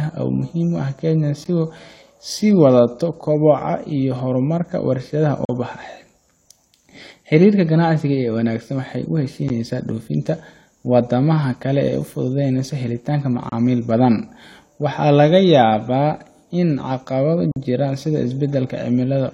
ah ayaa muhiim u ah in Kenya ay sii wadato koboca iyo horumarka warshadaha ubaxa. Xiriirka ganacsi ee wanaagsan iyo heshiisyada dhoofinta ee wadamada kale ayaa fududeyn kara helitaanka macaamiil badan. Waxaa laga yaabaa in caqabado jira sida isbedelka cimilada,